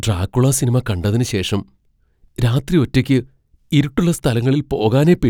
Dracula സിനിമ കണ്ടതിനുശേഷം, രാത്രി ഒറ്റയ്ക്ക് ഇരുട്ടുള്ള സ്ഥലങ്ങളിൽ പോകാനേ